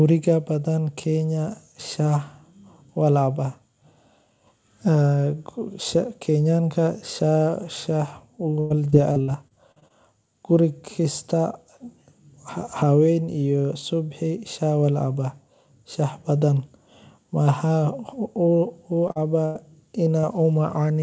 Guriyaha badan ee Kenya, shaaha waa cabitaan muhiim ah oo ka mid ah nolosha maalinlaha ah ee qoysaska. Shaaha waxaa lagu cabbaa waqtiyo kala duwan sida subaxdii hore, galabtii ama xilliyada